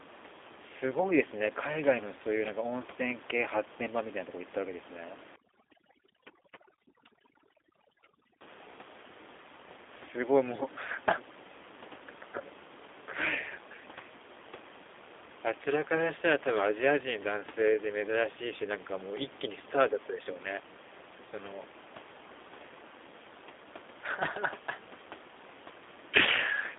すごいですね。海外のそういうなんか温泉系発展場みたいなとこ行ったわけですね。すごいもう、あちらからしたら多分アジア人男性で珍しいし、なんかもう一気にスターだったでしょうね。その、